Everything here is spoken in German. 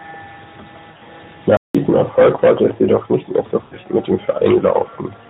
Nach diesem Erfolg wollte es jedoch nicht mehr so recht mit dem Verein laufen.